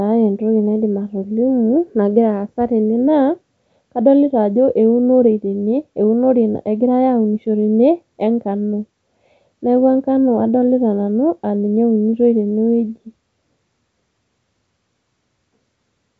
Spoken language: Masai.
taa entoki nadim atolimu nagira aasa tene naa kadolita ajo eunoreki, eunore egirai aunisho tene e ngano neeku engano adolita nanu eunitoi tene.